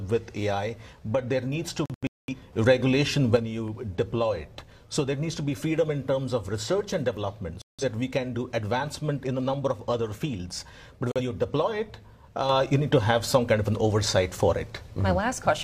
with AI, but there needs to be regulation when you deploy it. So there needs to be freedom in terms of research and development that we can do advancement in a number of other fields. But when you deploy it, uh, you need to have some kind of an oversight for it. Mm -hmm. My mm-hmm. last question